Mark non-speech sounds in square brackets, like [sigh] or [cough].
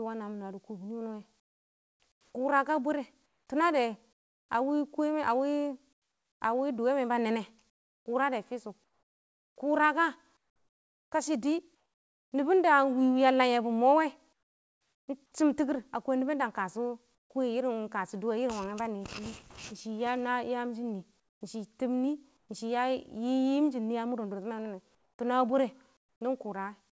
kʊra ka bwɛrɛ [unintelligible] a wɪ kʊwɛ mɛ, a wɪ dɔwɛ mɛ ba nɛɛn nɛ, kʊradɛ fɪ shʊ. Kʊra ka, kashɪ dɪ nɪbɔm ɪng wɪ wɪ a lam yɛ bɔ ɪng mɔ wɛ, ɪng chɪm tɪkɪr akwai ɪng wɪ nɪbɔn da ing kashɔ kʊwɛ, kashɔ dɔwɛ [unintelligible] [noise] wʊ nɪ ba nɛɪyɛ wɛ, ɪng shɪ ya yaam shɪm nɪ, ɪng shɪ tɪm nɪ, ɪng shɪ yɪ yɪɪm shɪn nɪ a mʊr dʊrtɪmɛ, kamɪ tuna bwɛrɛ, mɪ kʊra wɛ,